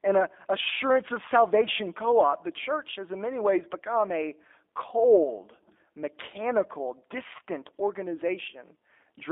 and an uh, assurance of salvation co op, the church has in many ways become a cold, mechanical, distant organization